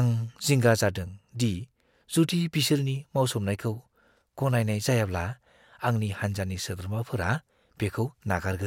आं जिंगा जादों दि जुदि बिसोरनि मावसोमनायखौ गनायनाय जायाब्ला आंनि हान्जानि सोद्रोमाफोरा बेखौ नागारगोन।